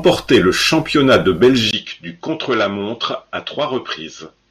remporté le championnat de Belgique du contre-la-montre à trois reprises.